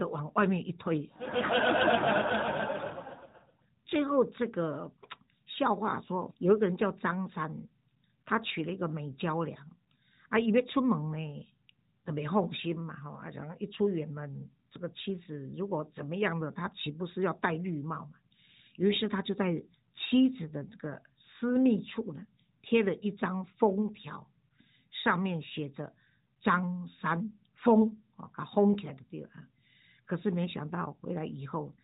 的往外面一推。最后这个。笑话说，有一个人叫张三，他娶了一个美娇娘啊，一为出门呢，特别放心嘛，吼，啊，后一出远门，这个妻子如果怎么样的，他岂不是要戴绿帽嘛？于是他就在妻子的这个私密处呢，贴了一张封条，上面写着“张三封”，哦，他封起来的地方。可是没想到回来以后，